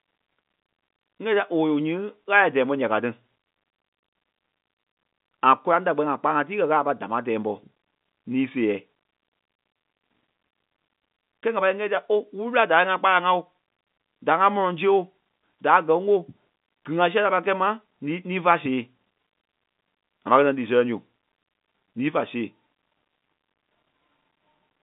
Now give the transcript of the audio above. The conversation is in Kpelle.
Nyɛ̂ dîa ôoei yo nyiŋi ɣâla è dɛ̀ɛ ḿbɔi ǹya ká tí. Ã kóraŋ tá kpɛ́ni ŋa kpalâŋ ŋá tii kɛ̀ ɣâla a pâi dámaa tɛɛi ḿbɔ níi sêɛɛi. Kɛ́ ŋa pâi liî nyɛ dîa ó! Wúlu ɓela dâa lí ŋá kpalâŋ ŋáo, dâa ŋá mɔlɔŋ síɣeo, dâa gɛ́ ŋío, gíli ŋa siai tí a pâi kɛ̂i ḿa níi- níi féai sèei. ŋaa pâi kɛ̂i nɔ́ lii sɛlɛŋ su níi fa sèe.